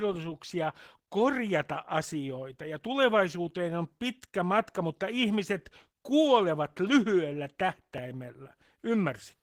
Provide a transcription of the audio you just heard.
mahdollisuuksia korjata asioita ja tulevaisuuteen on pitkä matka, mutta ihmiset kuolevat lyhyellä tähtäimellä. Ymmärsittekö?